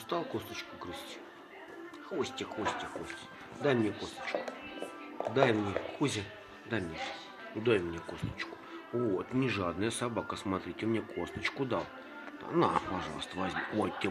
Устал косточку грызть? Костя, Костя, Костя. Дай мне косточку. Дай мне, Кузя, дай мне. Дай мне косточку. Вот, не жадная собака, смотрите, мне косточку дал. На, пожалуйста, возьми. Вот ты